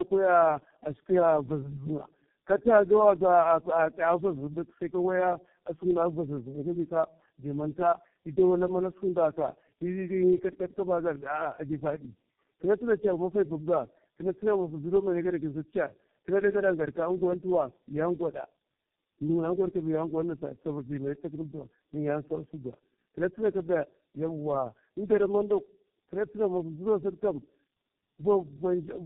wayakay skwiya avazaz vunga kata aka yawa kawaya skwi ngiɓe avazaz kabi ka, demanye da lamana a skwi ndo da aka, ye de kata kata diya ka se kam. agiva bi kine da gwaɓ ndaw agwaɓ nte wa, ye gwaɓa. ndo ngiɓe agwaɓ kabi ye gwaɓ skwi ga, tsavul ga man ye tsiy ya sat ba ye, mafa zura satkam va